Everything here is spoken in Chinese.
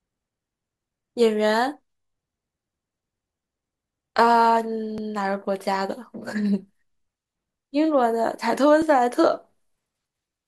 演员啊，嗯哪个国家的？英国的凯特温斯莱特，